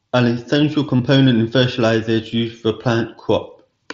an essential component in fertilizers used for plant crops.